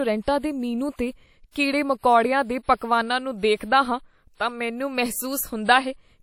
ਰੈਸਟੋਰੈਂਟਾਂ ਦੇ ਮੀਨੂ 'ਤੇ ਕੀੜੇ ਮਕੌੜਿਆਂ ਦੇ ਪਕਵਾਨਾਂ ਨੂੰ ਦੇਖਦਾ ਹਾਂ, ਤਾਂ ਮੈਨੂੰ ਮਹਿਸੂਸ ਹੁੰਦਾ ਹੈ